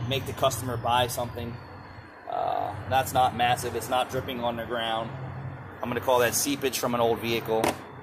make the customer buy something. Uh, that's not massive. It's not dripping on the ground. I'm going to call that seepage from an old vehicle.